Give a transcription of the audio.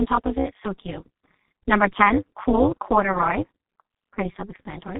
top of it. So cute. Number 10, cool corduroy. Pretty self explanatory.